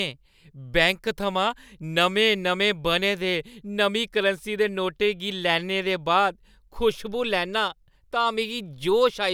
में बैंक थमां नमें-नमें बने दे नमीं करंसी दे नोटें गी लैने दे बाद खुश्बू लैन्नां तां मिगी जोश